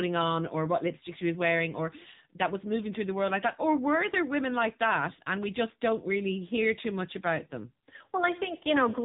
putting on or what lipstick she was wearing or that was moving through the world like that? Or were there women like that and we just don't really hear too much about them? Well, I think, you know,